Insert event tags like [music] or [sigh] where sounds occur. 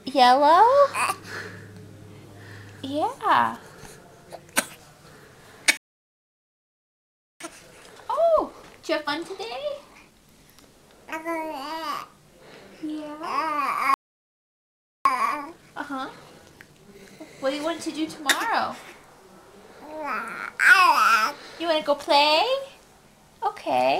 Yellow? Yeah. Oh, did you have fun today? What do you want to do tomorrow? [laughs] You want to go play? Okay.